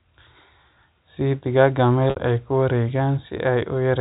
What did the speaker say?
Sii digaagga meel ay ku wareegaan si ay u